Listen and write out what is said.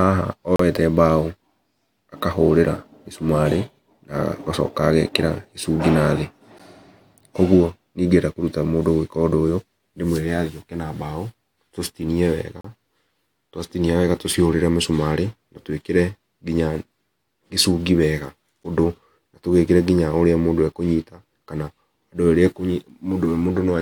haha oete mbao akahũrĩra mĩcũmari agacoka agekĩra gĩcũngi na thĩ, kũogũo niĩ ĩngĩenda kũrũta mũndũ ũndũ ũyũ no ndĩmwĩre athiĩ oke na mbao tũcitinie wega twacitinia wega tũcoke twĩkĩre mĩcũmarĩ na twĩkĩre nginya gĩcũngi wega ũndũ tũgĩkĩre nginya ũndũ ũrĩa mũndũ no